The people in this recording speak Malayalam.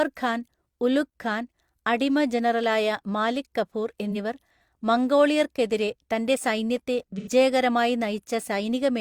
ഖാൻ, ഉലുഗ് ഖാൻ, അടിമ ജനറലായ മാലിക് കഫൂർ എന്നിവർ മംഗോളിയർക്കെതിരെ തന്റെ സൈന്യത്തെ വിജയകരമായി നയിച്ച സൈനിക